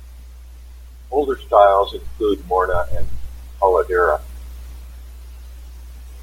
Older styles include "morna" and "coladeira".